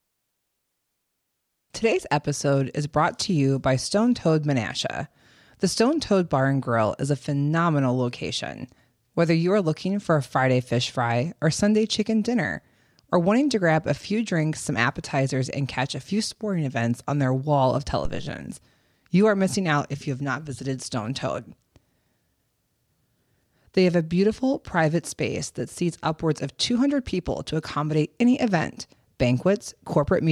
Today's episode is brought to you by Stone Toad Menasha. The Stone Toad Bar and Grill is a phenomenal location. Whether you are looking for a Friday fish fry or Sunday chicken dinner, or wanting to grab a few drinks, some appetizers, and catch a few sporting events on their wall of televisions, you are missing out if you have not visited Stone Toad. They have a beautiful private space that seats upwards of 200 people to accommodate any event – banquets, corporate